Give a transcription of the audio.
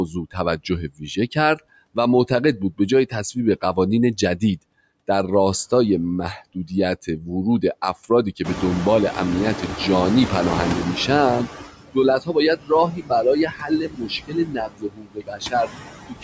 موضوع توجه ویژه کرد و معتقد بود به جای تصویب قوانین جدید در راستای محدودیت ورود افرادی که به دنبال امنیت جانی پناهنده میشن دولت ها باید راهی برای حل مشکل نقض حقوق بشر تو